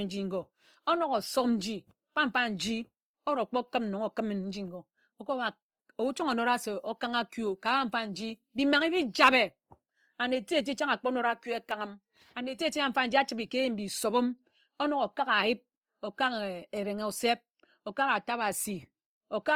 nji ńgor onōk ȯsob nji mfa-mfa nji orōkpo okim nnon okime nji ngor chan̄ onōda se okánghe akú ka mfanji mbi manghe ijabe áne eti-eti chan̄ ōkpo nōd akú ekan̄g ghim ane eti-eti mfa-mfa nji achibe ka ēyi mbi sobim onōk okak ayip okak erek oseb okák atabasi okak